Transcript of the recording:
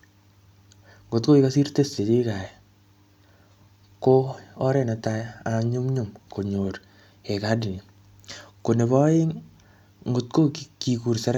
, ngot ko kikosir testi che kikai ko oret ne tai um nyumnyum konyor um cadini, ko nebo oeng ii, ngot ko kikur